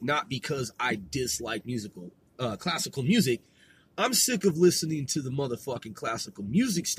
not because I dislike musical uh, classical music. I'm sick of listening to the motherfucking classical music